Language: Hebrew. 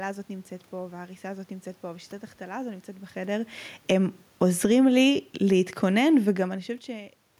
הזאת נמצאת פה וההריסה הזאת נמצאת פה ושיטת החתלה הזאת נמצאת בחדר, הם עוזרים לי להתכונן וגם אני חושבת